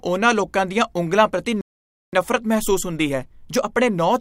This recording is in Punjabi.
ਉਨ੍ਹਾਂ ਲੋਕਾਂ ਦੀਆਂ ਉਂਗਲਾਂ ਪ੍ਰਤੀ ਨਫ਼ਰਤ ਮਹਿਸੂਸ ਹੁੰਦੀ ਹੈ ਜੋ ਆਪਣੇ ਨਹੁੰ